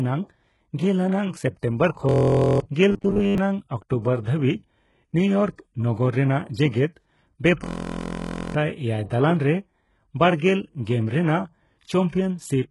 ᱨᱮᱱᱟᱜ ᱜᱮᱞ ᱟᱱᱟᱜ ᱥᱮᱯᱴᱮᱢᱵᱚᱨ ᱠᱷᱚᱱ ᱜᱮᱞ ᱛᱩᱨᱩᱭ ᱟᱱᱟᱜ ᱚᱠᱴᱳᱵᱚᱨ ᱫᱷᱟᱹᱵᱤᱡ ᱱᱤᱭᱩᱤᱭᱚᱨᱠ ᱱᱟᱜᱟᱨ ᱨᱮᱱᱟᱜ ᱡᱮᱜᱮᱫ ᱵᱮᱯᱟᱨ ᱢᱤᱫᱥᱟᱭ ᱮᱭᱟᱭ ᱫᱟᱞᱟᱱ ᱨᱮ ᱵᱟᱨᱜᱮᱞ ᱜᱮᱢ ᱨᱮᱱᱟᱜ ᱪᱮᱢᱯᱤᱭᱟᱱᱥᱤᱯ